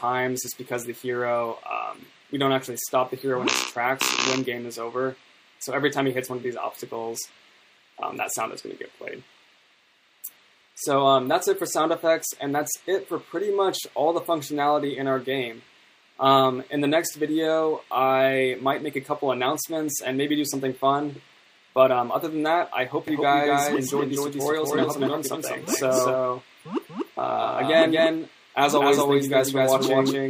times just because the hero, um, we don't actually stop the hero in his tracks when game is over. So every time he hits one of these obstacles, um, that sound is going to get played. So um, that's it for sound effects, and that's it for pretty much all the functionality in our game. Um, in the next video, I might make a couple announcements and maybe do something fun. But um, other than that, I hope you guys enjoyed these tutorials, and I hope you learned something. So uh, again, as always, thank you guys for watching,